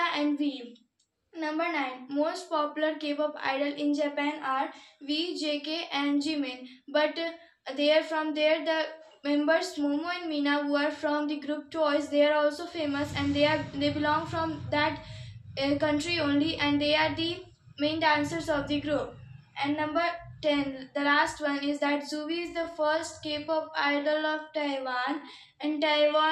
and V. Number 9. Most popular K-pop idol in Japan are V, JK and Jimin. But there they are from there the members Momo and Mina who are from the group Twice. They are also famous and they are they belong from that uh, country only and they are the main dancers of the group. And number 10. The last one is that Zubi is the first K-pop idol of Taiwan and Taiwan